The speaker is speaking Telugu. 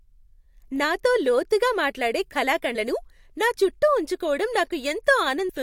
నాతో లోతుగా మాట్లాడే కళాఖండాలను నా చుట్టూ ఉంచుకోవటం నాకు ఎంతో ఆనందం